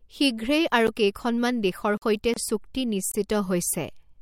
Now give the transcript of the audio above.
শীঘ্ৰেই আৰু কেইখনমান দেশৰ সৈতে চুক্তি নিশ্চিত হৈছে।